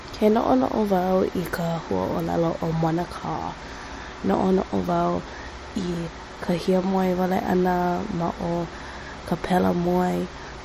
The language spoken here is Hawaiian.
Ke noʻonoʻo wau i ka huaʻōlelo o "manakā", noʻonoʻo wau ika hiamoe wale ʻana ma o ka pela moe